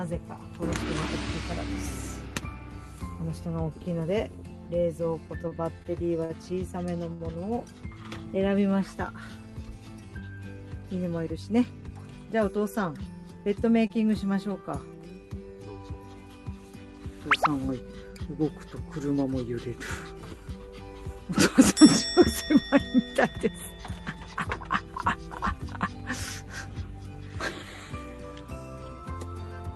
ぜかこの人が大きいからですこの人が大きいので冷蔵庫とバッテリーは小さめのものを選びました犬もいるしねじゃあお父さんベッドメイキングしましょうかお父さんは動くと車も揺れるお父さん超狭いみたいです